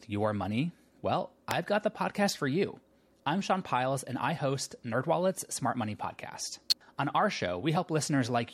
your money? Well, I've got the podcast for you. I'm Sean Pyles, and I host NerdWallet's Smart Money Podcast. On our show, we help listeners like